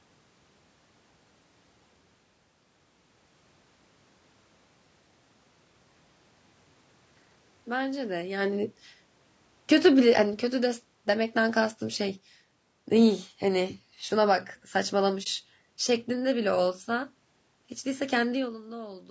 Bence de yani kötü bile hani kötü de demekten kastım şey İyi hani şuna bak saçmalamış şeklinde bile olsa hiç değilse kendi yolunda olduğun